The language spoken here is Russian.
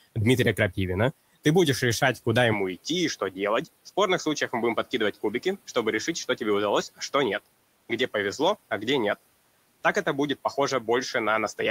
Дмитрия Крапивина. Ты будешь решать, куда ему идти и что делать. В спорных случаях мы будем подкидывать кубики, чтобы решить, что тебе удалось, а что нет. Где повезло, а где нет. Так это будет похоже больше на настоящую